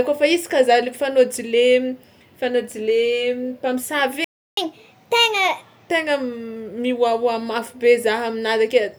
kaofa izy ka za le fanôjo le fanôjo le mpamosavy igny tegna tegna m- mihoahoa mafy be za aminazy ake